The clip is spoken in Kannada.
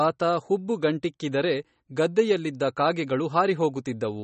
ಆತ ಹುಬ್ಬುಗಂಟಿಕ್ಕಿದರೆ ಗದ್ದೆಯಲ್ಲಿದ್ದ ಕಾಗೆಗಳು ಹಾರಿ ಹೋಗುತ್ತಿದ್ದವು.